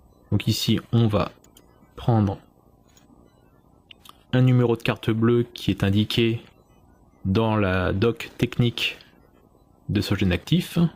Donc ici, on va prendre un numéro de carte bleue qui est indiqué dans la doc technique de Sogen Actif.